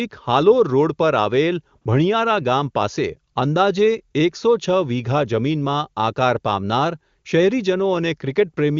હાલોર road પર આવેલ, ભણીયારા ગામ પાસે, અંદાજે એક સો છ વીંઘા જમીનમાં, આકાર પામનાર, શહેરીજનો અને ક્રિકેટપ્રેમીઓના